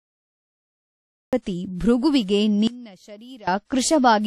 ಪಾರ್ವತಿ ಭೃಗುವಿಗೆ ನಿನ್ನ ಶರೀರ ಕೃಶವಾಗಿಹೋಗಲಿ!